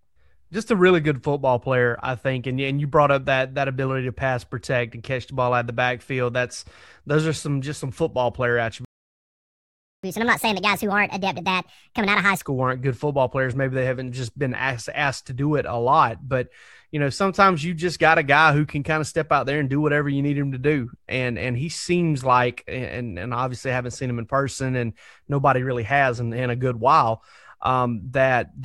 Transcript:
Just a really good football player, I think, and and you brought up that that ability to pass, protect, and catch the ball out the backfield. That's those are some just some football player attributes, and I'm not saying that guys who aren't adept at that coming out of high school aren't good football players. Maybe they haven't just been asked asked to do it a lot, but you know, sometimes you just got a guy who can kind of step out there and do whatever you need him to do. And and he seems like, and and obviously I haven't seen him in person, and nobody really has in, in a good while. Um, that